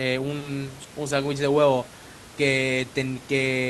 eh, un, un sándwich de huevo que, ten- que,